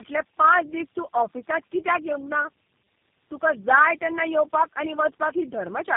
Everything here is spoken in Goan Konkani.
फाटले पांच दीस तूं ऑफिसांत कित्याक येवंक ना? तुका जाय तेन्ना येवपाक आनी वचपाक ही धर्मशाळा